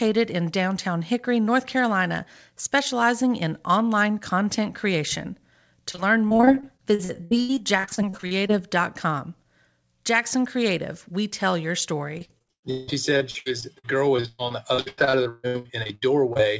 in downtown Hickory, North Carolina, specializing in online content creation. To learn more, visit thejacksoncreative.com. Jackson Creative, we tell your story. Yeah, she said she was the girl was on the other side of the room in a doorway.